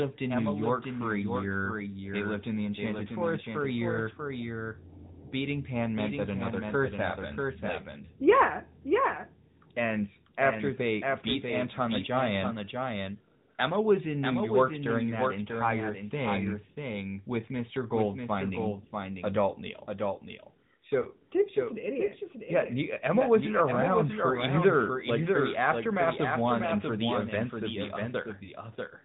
Emma lived in New York for a year. They lived in the Enchanted Forest for a year beating Pan meant that another curse happened. Like yeah. And after they beat Anton the Giant, Emma was in New York during that entire thing with Mr. Gold finding adult Neal. So Dave's just an idiot. Yeah, Emma wasn't around for either, like for the aftermath of one and for the events of the other.